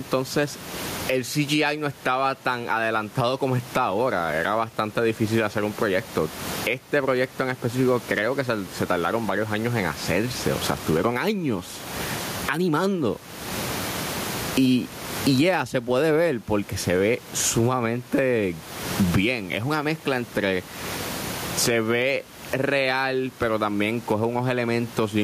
entonces el CGI no estaba tan adelantado como está ahora, era bastante difícil hacer un proyecto. Este proyecto en específico creo que se tardaron varios años en hacerse, o sea, estuvieron años animando. Y, ya se puede ver porque se ve sumamente bien. Es una mezcla entre se ve real, pero también coge unos elementos